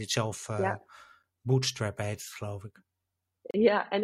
dit zelf bootstrappen, heet het geloof ik. Ja, en